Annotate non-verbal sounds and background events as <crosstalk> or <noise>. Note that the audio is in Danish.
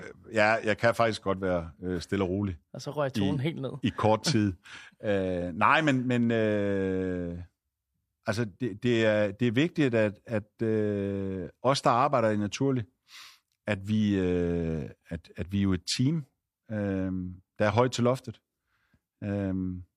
jeg, jeg kan faktisk godt være øh, stille og rolig. Og så røg tonen helt ned. I kort <laughs> tid. Æh, øh, nej, men... men øh, altså, det, det, er, det er vigtigt, at, at øh, os, der arbejder i Naturlig, at vi, øh, at, at vi er jo et team, øh, der er højt til loftet. Øh,